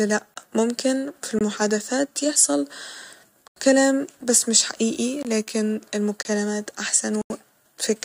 لا ، ممكن في المحادثات يحصل كلام بس مش حقيقي لكن المكالمات احسن وفكرة